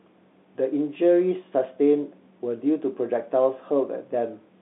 the injuries sustained were due to projectiles hurled at them